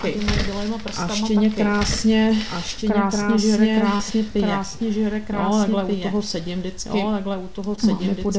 a těma zbylejma prstama taky. A štěně krásně, krásně žere, krásně pije. Jo, takhle u toho sedím vždycky, máme